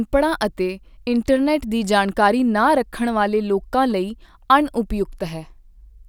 ਅਨਪੜ੍ਹਾਂ ਅਤੇ ਇੰਟਰਨੈੱਟ ਦੀ ਜਾਣਕਾਰੀ ਨਾ ਰੱਖਣ ਵਾਲੇ ਲੋਕਾਂ ਲਈ ਅਣਉਪਯੁਕਤ ਹੈ।